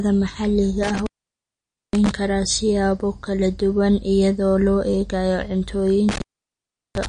maxaliga karaa siyaabo kala duwan iyadoo loo eegayo cuntooyinka